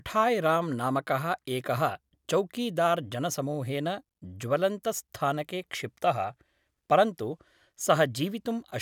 जठाय् राम् नामकः एकः चौकीदार् जनसमूहेन ज्वलन्तस्थानके क्षिप्तः, परन्तु सः जीवितुम्